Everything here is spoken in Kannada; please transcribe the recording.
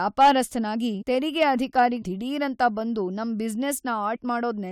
ವ್ಯಾಪಾರಸ್ಥನಾಗಿ, ತೆರಿಗೆ ಅಧಿಕಾರಿಗಳ್‌ ದಿಢೀರಂತ ಬಂದು ನಮ್‌ ಬಿಸ್ನೆಸ್‌ನ ಆಡಿಟ್‌ ಮಾಡೋದ್